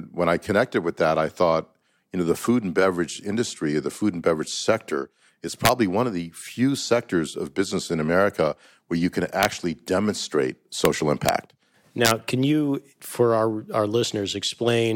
when I connected with that, I thought, you know, the food and beverage industry or the food and beverage sector is probably one of the few sectors of business in America where you can actually demonstrate social impact. Now, can you, for our, our listeners, explain